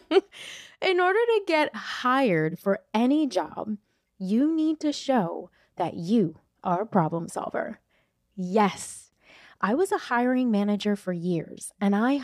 In order to get hired for any job, you need to show that you are a problem solver. Yes, I was a hiring manager for years, and I